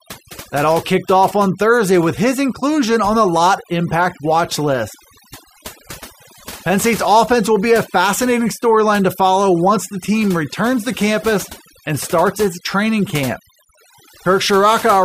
That all kicked off on Thursday with his inclusion on the Lott Impact watch list. Penn State's offense will be a fascinating storyline to follow once the team returns to campus and starts its training camp. Kirk Ciarrocca